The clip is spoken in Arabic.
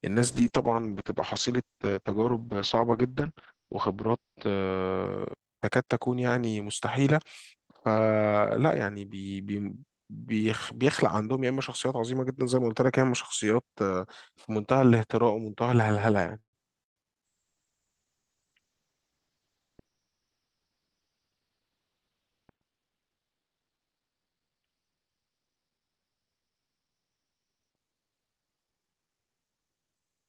الناس دي طبعا بتبقى حصيلة آه، تجارب صعبة جدا وخبرات آه، تكاد تكون يعني مستحيلة فلا يعني بي بي بيخ- بيخلق عندهم يا إما شخصيات عظيمة جدا زي ما قلت لك يا إما شخصيات آه، في منتهى الاهتراء ومنتهى الهلهلة